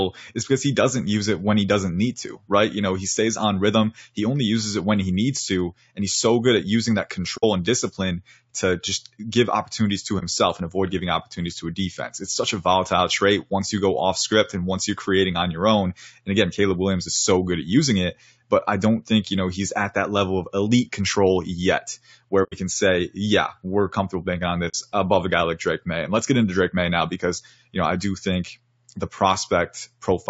is because he doesn't use it when he doesn't need to, right? You know, he stays on rhythm. He only uses it when he needs to, and he's so good at using that control and discipline to just give opportunities to himself and avoid giving opportunities to a defense. It's such a volatile trait once you go off script and once you're creating on your own. And again, Caleb Williams is so good at using it, but I don't think, you know, he's at that level of elite control yet where can say, yeah, we're comfortable banking on this above a guy like Drake Maye. And let's get into Drake Maye now because, you know, I do think the prospect profile